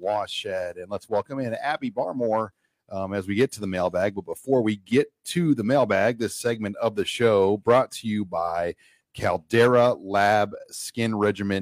Washut, and let's welcome in Abby Barmore um, as we get to the mailbag. But before we get to the mailbag, this segment of the show brought to you by Caldera Lab Skin Regiment.